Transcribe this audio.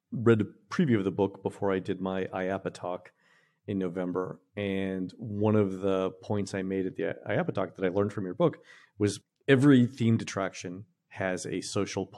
read a preview of the book before I did my IAAPA talk in November, and one of the points I made at the IAAPA talk that I learned from your book was every themed attraction has a social,